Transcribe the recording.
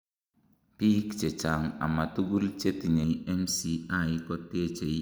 biik chechang amatugul, chetinyei MCI kotechei